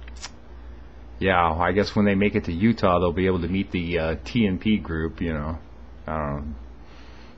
yeah, I guess when they make it to Utah, they'll be able to meet the uh, TNP group. You know, I don't know